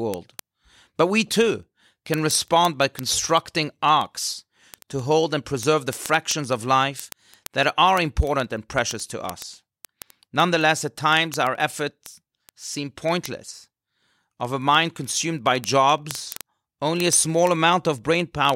world. But we too can respond by constructing arks to hold and preserve the fractions of life that are important and precious to us. Nonetheless, at times our efforts seem pointless. Of a mind consumed by jobs, only a small amount of brain power